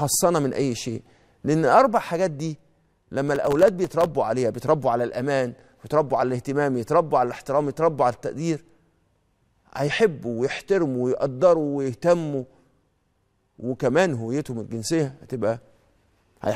ومحصنه من اي شيء لان الاربع حاجات دي لما الاولاد بيتربوا عليها بيتربوا على الامان بيتربوا على الاهتمام يتربوا على الاحترام يتربوا على التقدير هيحبوا ويحترموا ويقدروا ويهتموا وكمان هويتهم الجنسيه هتبقى